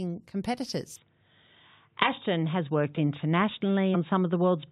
competitors. Ashton has worked internationally on some of the world's